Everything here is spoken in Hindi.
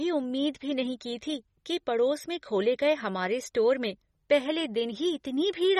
उम्मीद भी नहीं की थी कि पड़ोस में खोले गए हमारे स्टोर में पहले दिन ही इतनी भीड़